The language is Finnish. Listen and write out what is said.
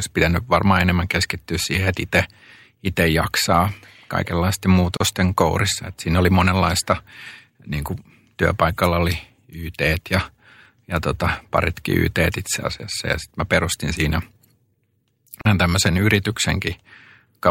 olisi pitänyt varmaan enemmän keskittyä siihen, että itse, itse jaksaa kaikenlaisten muutosten kourissa. Et siinä oli monenlaista, niin kuin työpaikalla oli YT ja, ja tota, paritkin YT itse asiassa. Ja sitten mä perustin siinä tämmöisen yrityksenkin